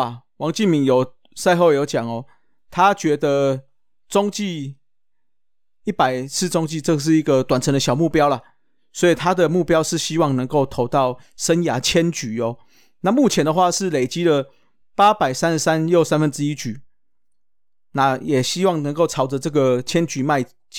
啊，王敬敏有。赛后有讲哦，他觉得中继一百次中继，这是一个短程的小目标了，所以他的目标是希望能够投到生涯千局哦。那目前的话是累积了八百三十三又三分之一局，那也希望能够朝着这个千局迈